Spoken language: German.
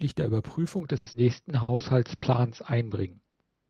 der Überprüfung des nächsten Haushaltsplans einbringen.